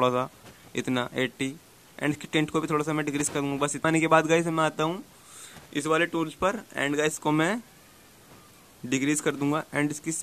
सा इतना eighty and इसकी टेंट को भी थोड़ा सा मैं डिक्रीज़ कर लूँगा बस इतने में आने के बाद गाइस मैं आता हूँ इस वाले टूल्स पर एंड गाइस को मैं डिक्रीज़ कर दूँगा एंड इसकी